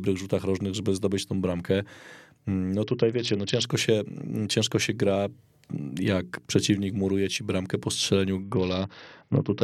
dobrych rzutach rożnych, żeby zdobyć tą bramkę. Mm, no tutaj wiecie, no ciężko się, mm, ciężko się gra mm, jak przeciwnik muruje ci bramkę po strzeleniu gola. No tutaj